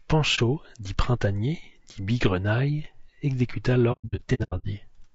Panchaud, dit Printanier, dit Bigrenaille, exécuta l’ordre de Thénardier.